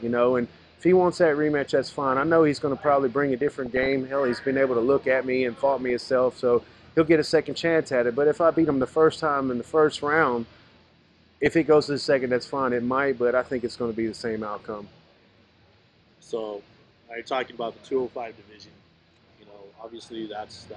you know, and if he wants that rematch, that's fine. I know he's going to probably bring a different game. Hell, he's been able to look at me and fought me himself, so he'll get a second chance at it. But if I beat him the first time in the first round, if it goes to the second, that's fine. It might, but I think it's going to be the same outcome. So, you're talking about the 205 division. You know, obviously that's